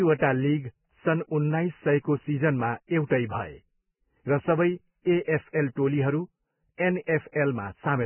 दुईवटा लिग सन् उन्नाइस सयको सिजनमा एउटै भए, र सबै एएफएल टोलीहरू एनएफएलमा सामेल